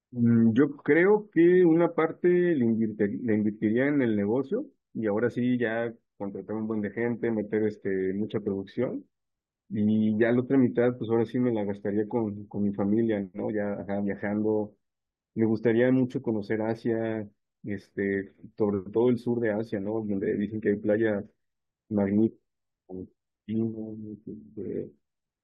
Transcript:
Mm, Yo creo que una parte le invirte- le invertiría en el negocio y ahora sí ya contratar un buen de gente, meter este, mucha producción Y ya la otra mitad, pues ahora sí me la gastaría con, con mi familia, ¿no? Ya ajá, viajando. Me gustaría mucho conocer Asia, este, sobre todo el sur de Asia, ¿no? Donde dicen que hay playas magníficas, China, este,